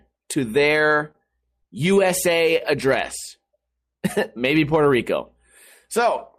to their USA address. maybe Puerto Rico. So